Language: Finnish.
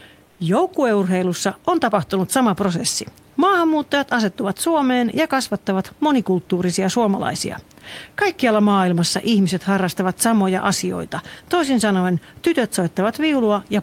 Joukkueurheilussa on tapahtunut sama prosessi – Maahanmuuttajat asettuvat Suomeen ja kasvattavat monikulttuurisia suomalaisia. Kaikkialla maailmassa ihmiset harrastavat samoja asioita. Toisin sanoen, tytöt soittavat viulua ja